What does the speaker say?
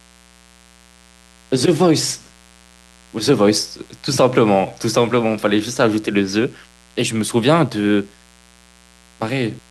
The Voice. The Voice, tout simplement, tout simplement, fallait juste ajouter le The. Et je me souviens de, pareil,